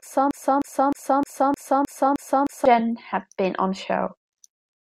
Gen have been on show.